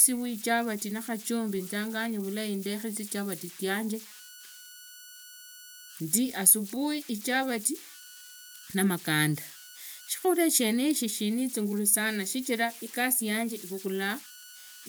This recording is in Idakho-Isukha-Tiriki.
vwa vyabati nakhujumbi njanyange vulai ndekhe shivarati chanje ndi asubui ichavati namaganda. shikhuria shenishi shinnishingulu sana shichira. igasi yanje irugulaa.